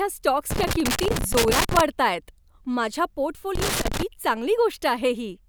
स्टॉक्सच्या किंमती जोरात वाढताहेत! माझ्या पोर्टफोलिओसाठी चांगली गोष्ट आहे ही.